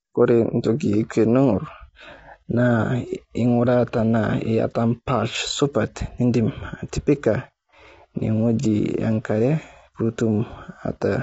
Ore entoki teniurr ing'urraa tenaa iyata embash supat niidim atipika ewueji enk'are pitum